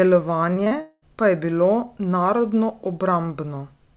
Delovanje pa je bilo narodno obrambno.